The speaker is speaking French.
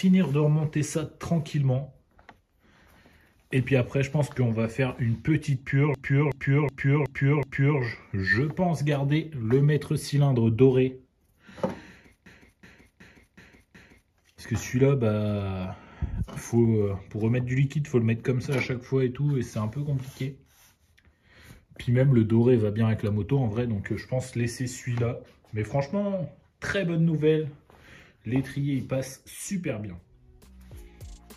finir de remonter ça tranquillement. Et puis après, je pense qu'on va faire une petite purge. Je pense garder le maître cylindre doré. Parce que celui-là, bah, faut, euh, pour remettre du liquide, faut le mettre comme ça à chaque fois et tout. Et c'est un peu compliqué. Puis même, le doré va bien avec la moto en vrai. Donc euh, je pense laisser celui-là. Mais franchement, très bonne nouvelle. L'étrier, il passe super bien.